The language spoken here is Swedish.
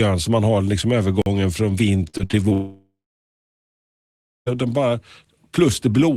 som man har liksom övergången från vinter till vår. de, de bara, plus det blåa.